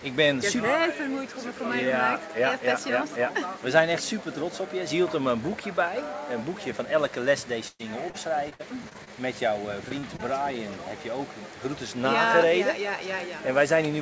Ik ben je super... Je hebt heel veel moeite voor mij gemaakt. Ja, ja, We zijn echt super trots op je. Ze hield er een boekje bij. Een boekje van elke les deze dingen opschrijven. Met jouw eh, vriend Brian heb je ook routes nagereden. Ja, ja, ja, En wij zijn hier nu